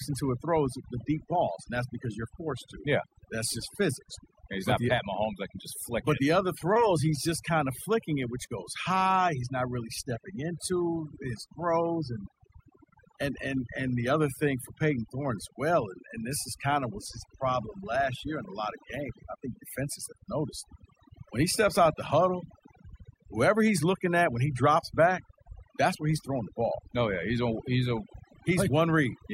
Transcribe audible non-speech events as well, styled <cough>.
into a throw is the deep balls, and that's because you're forced to. Yeah, that's just physics. He's but not the, Pat Mahomes. I can just flick. But it. the other throws, he's just kind of flicking it, which goes high. He's not really stepping into his throws, and and and and the other thing for Payton Thorne as well, and and this is kind of was his problem last year in a lot of games, and I think defenses have noticed when he steps out the huddle, whoever he's looking at when he drops back, that's where he's throwing the ball. Oh yeah, he's a he's a he's like, <laughs> one read.